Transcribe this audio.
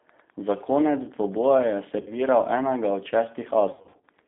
Za konec dvoboja je serviral enega od šestih asov.